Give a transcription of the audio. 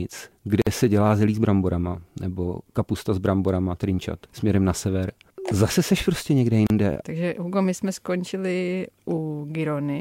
kde se dělá zelí s bramborama nebo kapusta s bramborama, trinčat, směrem na sever. Zase seš prostě někde jinde. Takže Hugo, my jsme skončili u Girony.